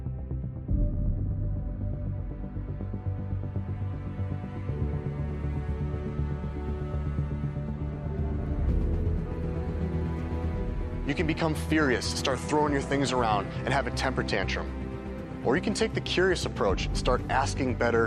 You can become furious, start throwing your things around, and have a temper tantrum. Or you can take the curious approach and start asking better